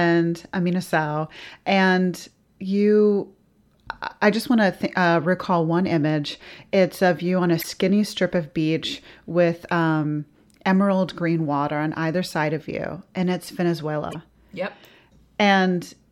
friend, Amina Sow, and you I just want to th- uh, recall one image. It's of you on a skinny strip of beach with um, emerald green water on either side of you, and it's Venezuela. Yep and